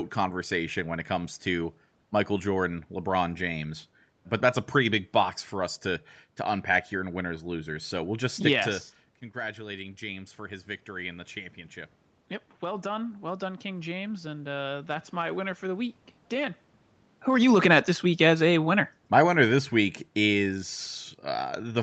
conversation when it comes to Michael Jordan, LeBron James? But that's a pretty big box for us to to unpack here in winners losers. So we'll just stick yes. to congratulating James for his victory in the championship. Yep, well done, well done, King James, and uh, that's my winner for the week. Dan, who are you looking at this week as a winner? My winner this week is uh, the